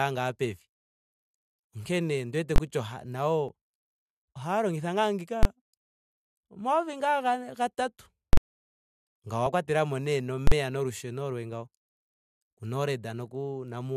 ngaa pevi. Onkene ondi wete kutya oha- nayo ohaa longitha ngaa ngiika omayovi ngaa gatatu. ngawo owa kwatelamo nee nomeya nolusheno lwe ngawo. O nored noku